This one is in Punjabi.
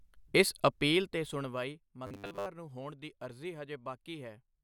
ਇਸ ਅਪੀਲ 'ਤੇ ਸੁਣਵਾਈ ਮੰਗਲਵਾਰ ਨੂੰ ਹੋਣ ਦੀ ਅਰਜ਼ੀ ਹਜੇ ਬਾਕੀ ਹੈ।